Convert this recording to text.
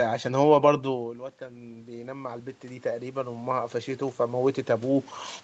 عشان هو برضو الواد كان بينام مع البت دي تقريبا وامها قفشته فموتت ابوه